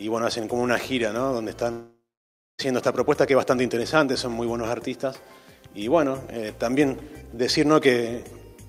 y bueno, hacen como una gira, ¿no? Donde están ofreciendo esta propuesta que es bastante interesante, son muy buenos artistas. Y bueno, eh, también decir ¿no? que